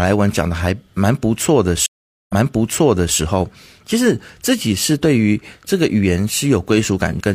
来文讲的还蛮不错的时候。其实自己是对于这个语言是有归属感跟